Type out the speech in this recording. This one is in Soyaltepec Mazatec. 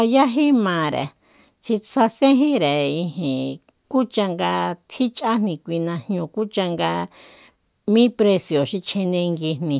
tsjuayájímare xi sasénjíre ijin kucha nga tjich'ajni kui najñúu kucha nga mí precio xi chjinenguijni